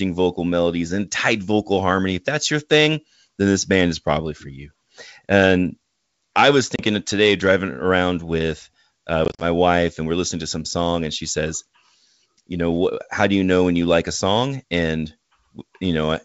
vocal melodies and tight vocal harmony, if that's your thing, then this band is probably for you. And I was thinking today, driving around with uh, with my wife, and we're listening to some song, and she says, "You know, wh- how do you know when you like a song?" And you know, I,